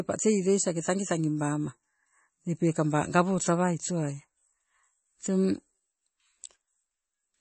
tei leisake tangitangi bama tei peekaba gawotawai towai. Teng